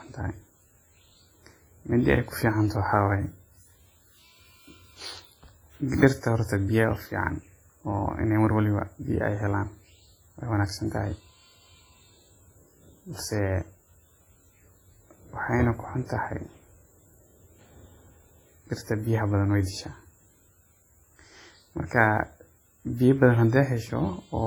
xun tahay, mida aay ku fican tahay waxaa waye dirta horta biya in mar waliba biya aay helaan waay wanagsan tahay balse waxaayna ku xun tahay dirta biyaha badan waay dishaa, marka biya badan hadaay hesho